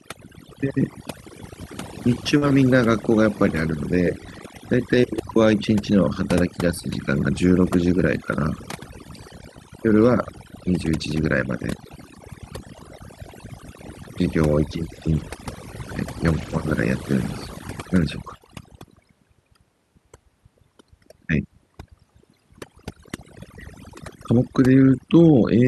で、日中はみんな学校がやっぱりあるので、だいたい僕は一日の働き出す時間が16時ぐらいから、夜は21時ぐらいまで、授業を一日、はい、4コマぐらいやってるんですよ。何でしょうかはい。科目で言うと、